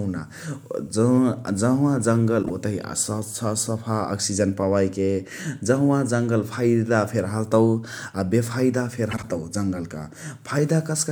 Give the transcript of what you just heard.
ठेउना। जहवा जङ्‌गल ओतही स्वच्छ, सफा अक्सिजन पवाइके। जहवा जङ्‌गल फाइदा फेरि हतउ आ बेफाइदा फेरि हतउ जङ्‌गलक । फाइदा कस्का